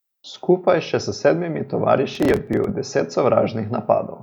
Skupaj še s sedmimi tovariši je odbil deset sovražnih napadov.